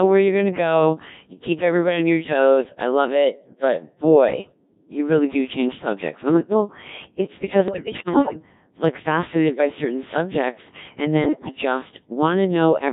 where you're going to go. You keep everybody on your toes. I love it. But boy, you really do change subjects. I'm like, well, it's because I've become like fascinated by certain subjects and then I just want to know